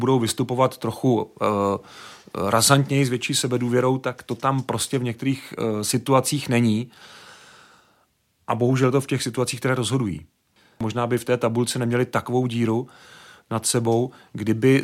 budou vystupovat trochu uh, razantněji s větší sebedůvěrou, tak to tam prostě v některých uh, situacích není. A bohužel to v těch situacích, které rozhodují. Možná by v té tabulce neměli takovou díru, nad sebou, kdyby